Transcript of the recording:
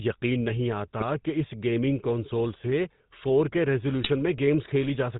یقین نہیں آتا کہ اس گیمنگ کنسول سے فور کے ریزولیوشن میں گیمز کھیلی جا